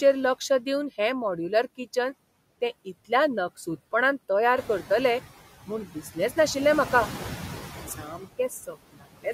लक्ष दिवन हें मॉड्यूलर किचन ते इतल्या नकसूदपणान तयार करतले म्हूण दिसलेंच नाशिल्लें म्हाका! सामकें सपनांतलेंच